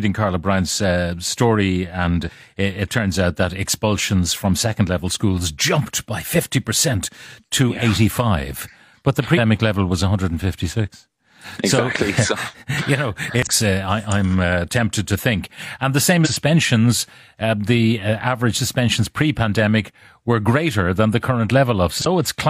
reading Carla Brown's uh, story, and it, it, turns out that expulsions from second level schools jumped by fifty percent to yeah. eighty five, but the pre pandemic level was one hundred and fifty six. Exactly. So, you know, it's Uh, I, am uh, tempted to think, and the same suspensions. Uh, the uh, average suspensions pre-pandemic were greater than the current level of although it's